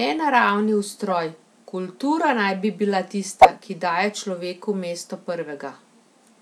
Ne naravni ustroj, kultura naj bi bila tista, ki daje človeku mesto prvega.